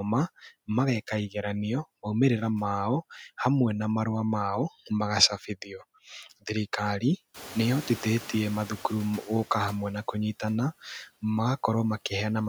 mageka igeranio, maumĩrĩra mao hamwe na marũa mao magacabithio. Thirikari nĩhotithĩtie mathukuru m gũũka hamwe na kũnyitana, magakorwo makĩheana